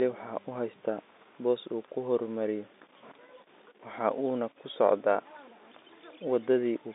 waxa uu haystaa boos uu ku horumariyo waxa uuna ku socdaa wadadii uu